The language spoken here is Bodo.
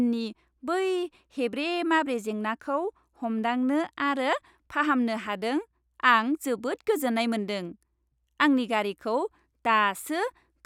इनजिननि बै हेब्रे माब्रे जेंनाखौ हमदांनो आरो फाहामनो हादों, आं जोबोद गोजोन्नाय मोनदों, आंनि गारिखौ दासो